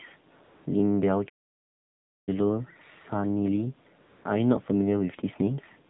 Lim Biow Angelo Sanelli Are YOU not familiar with These Names